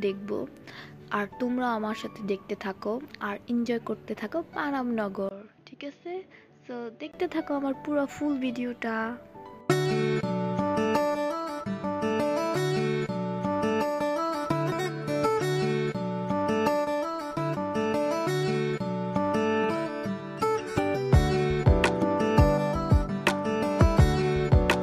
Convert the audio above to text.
দেখব আর তোমরা আমার সাথে দেখতে থাকো আর এনজয় করতে থাকো পানামনগর ঠিক আছে সো দেখতে থাকো আমার পুরো ফুল ভিডিওটা